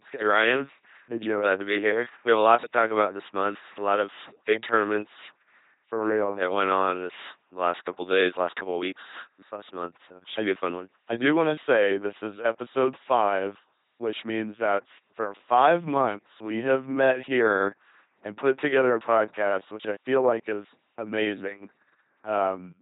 Hey, Ryan. Hey, Joey. Glad to be here. We have a lot to talk about this month, a lot of big tournaments. For real. That went on this last couple days, last couple weeks, this last month. So should I, be a fun one. I do want to say this is episode five, which means that for five months we have met here and put together a podcast, which I feel like is amazing. Um,